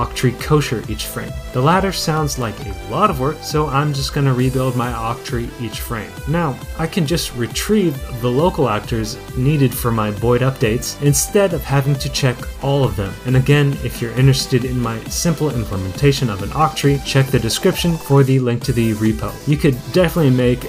octree kosher each frame. The latter sounds like a lot of work, so I'm just going to rebuild my octree each frame. Now, I can just retrieve the local actors needed for my Boid updates instead of having to check all of them. And again, if you're interested in my simple implementation of an octree, check the description for the link to the repo. You could definitely make